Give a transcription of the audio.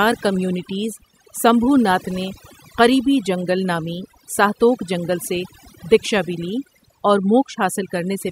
communities Sambhunath نے قریبی جنگل نامی ساہتوک جنگل سے دکشا بھی لی اور موکش حاصل کرنے سے